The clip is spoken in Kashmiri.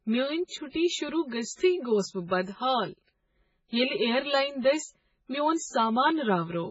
میٲنۍ چھُٹی شروٗع گٔژتھٕے گوس بہ بدحال ییٚلہ ایر لاین دٔسۍ میون سامانہ راوروو۔